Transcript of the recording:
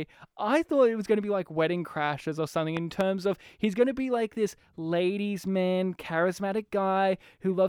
I thought it was going to be like Wedding Crashers or something in terms of he's going to be like this ladies' man, charismatic guy who loves